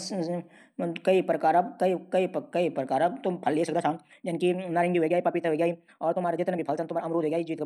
चुल्हा ऊबाली द्या फिर अलू छिलका